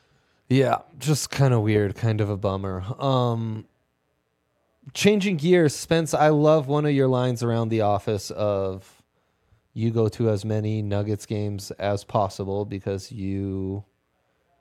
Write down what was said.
Yeah, just kind of weird, kind of a bummer. Um, changing gears, Spence, I love one of your lines around the office of you go to as many Nuggets games as possible because you